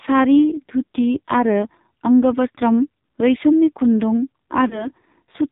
सारि, धुथि आरो अंग वस्त्रम रैसोमनि खुन्दुं आरो सुति